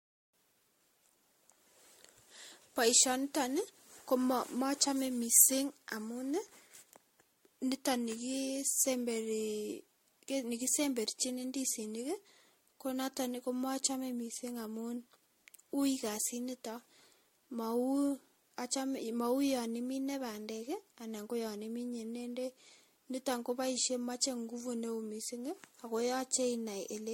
Boisio niton komachame mising amun nitoni kisemberchini ndisinik, konoton komachamei mising amun uui kasinito mau yon imine bandek anan ko yon imine ngendek. Nitok koboishen machei nguvut neo mising ako yachei inai ole